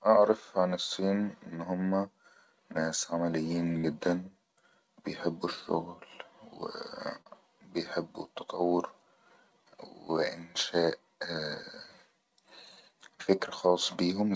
أعرف عن الصين أنهم ناس عمليين جدن بيحبوا الشغل وءءبيحبوا التطور وإنشاء فكرة خاص بيهم